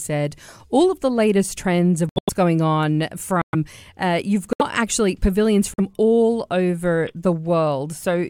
said, all of the latest trends of going on. From uh, you've got actually pavilions from all over the world. So